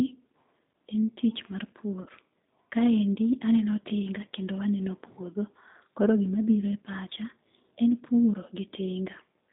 en tich mar pur. Kaendi aneno tinga kendo aneno puodho. Koro gima biro e pacha en puro gi tinga.